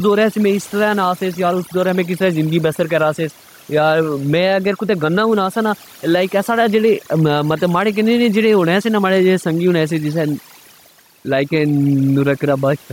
دورہچ میں اس ترہ نا سے اس دورہ میں کس طرع ذندگی بسر کرا سیس .میں اگر کتہ گنا ہونا سا نا لائک ساڑا جیڑے مارے جیڑے سنگی ہونے سے لائک نور اکرابش